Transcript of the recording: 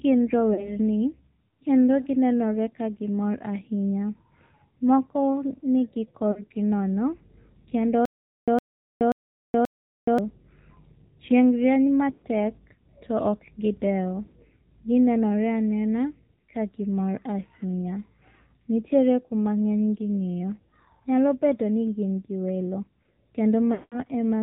gin rowerni kendo ginenore ka gimor ahinya, moko nigi korgi nono kendo chieng' rieny matek to ok gidewo ginenore anena ka gimor ahinya, nitiere kuma ng'enygi ng'iyo, nyalo bedo ni gin gi welo kendo